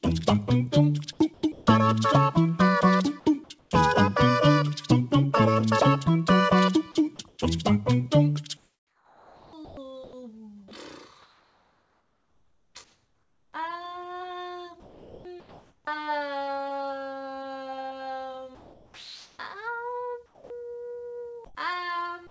you.